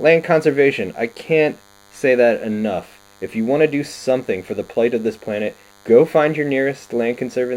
land conservation. I can't say that enough. If you want to do something for the plight of this planet, go find your nearest land conservancy